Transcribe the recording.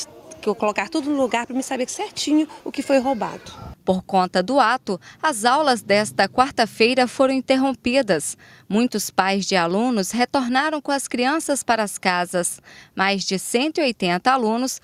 que eu colocar tudo no lugar para me saber certinho o que foi roubado. Por conta do ato, as aulas desta quarta-feira foram interrompidas. Muitos pais de alunos retornaram com as crianças para as casas. Mais de 180 alunos